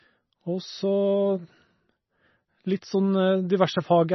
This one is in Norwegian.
Og så litt sånn diverse fag